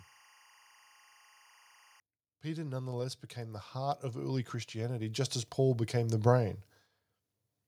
Peter nonetheless became the heart of early Christianity, just as Paul became the brain.